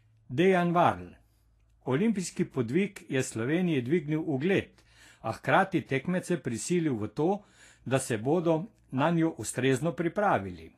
Dejan Varl: "Olimpijski podvig je Sloveniji dvignil ugled, a hkrati tekmece prisilil v to, da se bodo nanjo ustrezno pripravili.